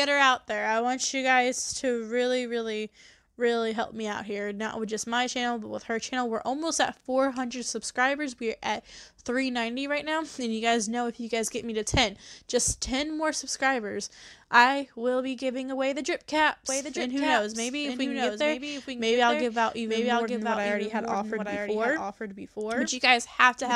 her out there. I want you guys to really, really, really help me out here. Not with just my channel, but with her channel. We're almost at 400 subscribers. We're at 390 right now. And you guys know if you guys get me to 10, just 10 more subscribers, I will be giving away the drip caps. And who knows, maybe if we can get there, maybe I'll give out even more than what I already had offered before. But you guys have to